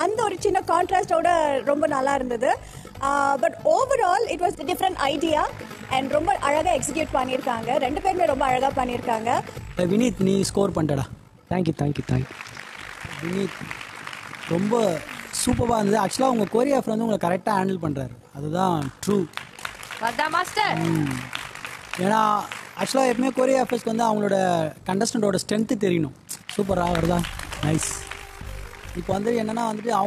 அந்த ஒரு சின்ன கான்ட்ராஸ்டோட ரொம்ப நல்லா இருந்தது but overall it was different idea and ரொம்ப அழகாக எக்ஸிக்யூட் பண்ணியிருக்காங்க ரெண்டு பேருமே ரொம்ப அழகாக பண்ணியிருக்காங்க வினீத் நீ ஸ்கோர் பண்ணிட்டடா தேங்க்யூ தேங்க்யூ தேங்க்யூ வினீத் ரொம்ப சூப்பராக இருந்தது ஆக்சுவலாக உங்கள் ஆஃபர் வந்து உங்களை கரெக்டாக ஹேண்டில் பண்ணுறாரு அதுதான் ட்ரூ மாஸ்டர் ஏன்னா ஆக்சுவலாக எப்பவுமே ஆஃபர்ஸ்க்கு வந்து அவங்களோட கண்டஸ்டண்ட்டோட ஸ்ட்ரென்த்து தெரியணும் சூப்பராக அவர் தான் நைஸ் இப்போ வந்து என்னென்னா வந்துட்டு